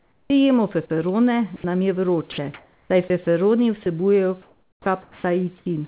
Če jemo feferone, nam je vroče, saj feferoni vsebujejo kapsaicin.